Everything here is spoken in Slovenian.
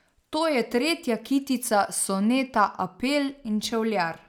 To je tretja kitica soneta Apel in čevljar.